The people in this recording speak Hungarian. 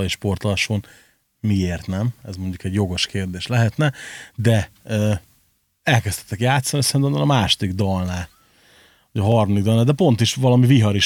sportlasson, miért nem? Ez mondjuk egy jogos kérdés lehetne, de elkezdtek játszani, szerintem a második dalnál, vagy a harmadik dalnál, de pont is valami vihar is